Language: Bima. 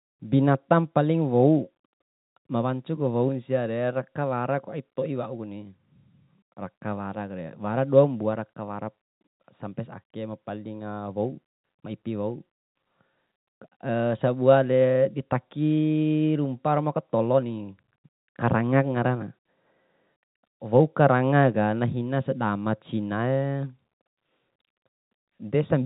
Binatang paling wou, nawancu wou siare rakawaraku aip to'i waukuni. Waraduambua rakawaraku sampai sake ma paling wou, ma ipi wou. sabuade ditaki rumpa romo aka tolo ni, karanga garana, wou karanga ka nahina sadama cinai, de sambia